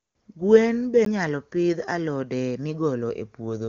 gwen mbende inyalo pidh alode migolo e pudho.